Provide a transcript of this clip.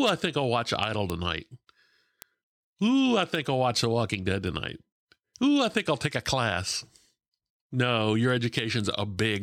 I think I'll watch Idol tonight. Ooh, I think I'll watch The Walking Dead tonight. Ooh, I think I'll take a class. No, your education's a big